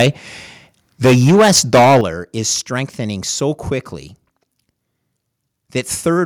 the U.S. dollar is strengthening so quickly that third